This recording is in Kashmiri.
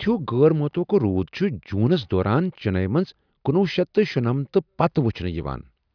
ہِیو غٲر مُتوقع روٗد چُھ جونس دوران چنئی منٛز کنُوُہ شیتھ تہٕ شُنٔمتھ پتہٕ وچھنہٕ یوان۔